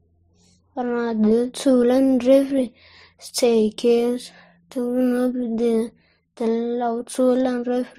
Par naꞌ dele tsuwu lën refri, stse ikedz dele tsu lën refri